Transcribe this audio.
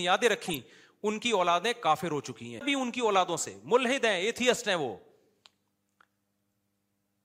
بنیادیں رکھیں ان کی اولادیں کافر ہو چکی ہیں بھی ان کی اولادوں سے ملحد ہیں ایتھیسٹ ہیں وہ